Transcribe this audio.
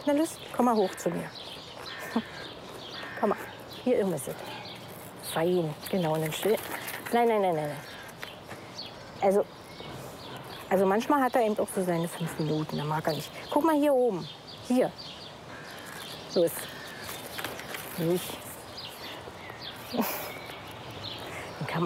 Na los, komm mal hoch zu mir. Hier irgendwo ist Fein, genau, einen Still. Nein, nein, nein, nein, nein. Also, also manchmal hat er eben auch so seine fünf Minuten, da mag er nicht. Guck mal hier oben. Hier. So ist Nicht. Den kann